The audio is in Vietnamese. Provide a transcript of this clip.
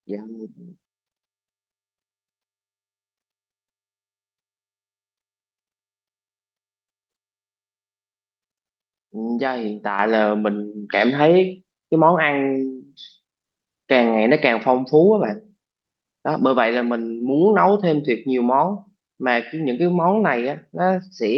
dạo giờ hiện tại là mình cảm thấy cái món ăn càng ngày nó càng phong phú á bạn đó bởi vậy là mình muốn nấu thêm thiệt nhiều món mà cái- những cái món này á nó sẽ